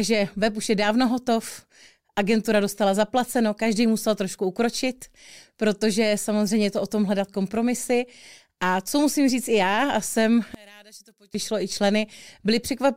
Takže web už je dávno hotov, agentura dostala zaplaceno, každý musel trošku ukročit, protože samozřejmě je to o tom hledat kompromisy a co musím říct i já, a jsem ráda, že to potěšilo i členy, byli překvapeni,